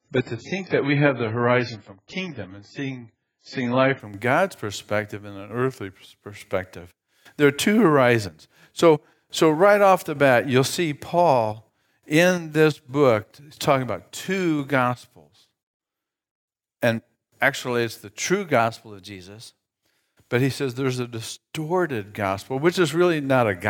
But to think that we have the horizon from kingdom and seeing seeing life from God's perspective and an earthly perspective. There are two horizons. So, so right off the bat, you'll see Paul in this book talking about two gospels. And actually, it's the true gospel of Jesus. But he says there's a distorted gospel, which is really not a